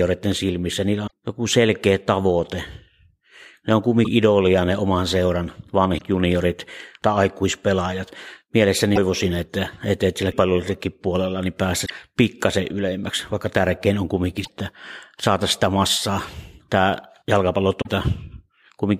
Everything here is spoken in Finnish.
junioreiden silmissä, niillä joku selkeä tavoite. Ne on kumminkin idolia ne oman seuran vanhimmat juniorit tai aikuispelaajat. Mielessäni toivoisin, että, että sillä kilpailullisellakin puolella niin päästäisiin pikkasen ylemmäksi, vaikka tärkein on kumminkin että saataisiin sitä massaa. Tämä jalkapallotoiminta kumminkin